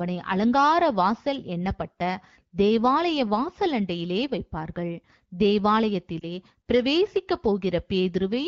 அவனை அலங்கார வாசல் எண்ணப்பட்ட தேவாலய வாசல் அண்டையிலே வைப்பார்கள் தேவாலயத்திலே பிரவேசிக்கப் போகிற பேதுருவையும்